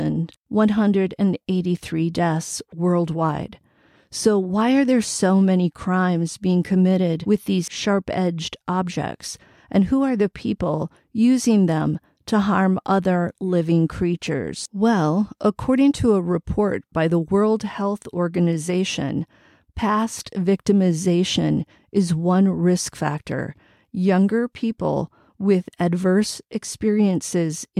97,183 deaths worldwide. So, why are there so many crimes being committed with these sharp edged objects? And who are the people using them to harm other living creatures? Well, according to a report by the World Health Organization, past victimization is one risk factor. Younger people with adverse experiences